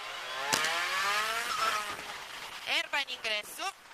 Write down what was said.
in ingresso